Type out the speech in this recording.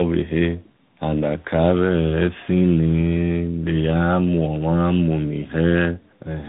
obhehe like abhe esini